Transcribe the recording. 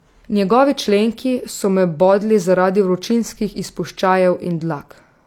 Njegovi členki so me bodli zaradi vročinskih izpuščajev in dlak.